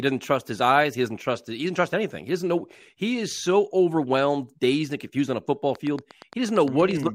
doesn't trust his eyes. He doesn't trust he doesn't trust anything. He doesn't know he is so overwhelmed, dazed, and confused on a football field. He doesn't know what mm. he's looking